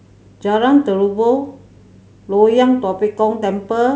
Jalan Terubok Loyang Tua Pek Kong Temple